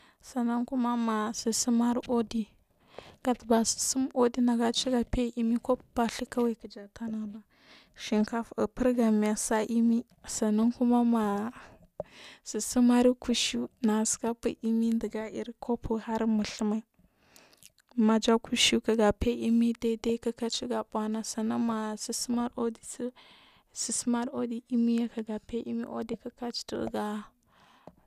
Sannan kuma ma tsusim ar uuh kuma tsusimar uɗi na cigafe y imi cup fatsukawai kijata naba shinkafa furgami asa imi san nankuma ma susmar ku shu gafu imi dugubur cup har, usuma maja kushu kigafe imi ɗai ɗai kik citu ga ifuna ituga